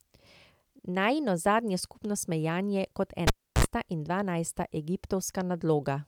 Najino zadnje skupno smejanje, kot enajsta in dvanajsta egiptovska nadloga.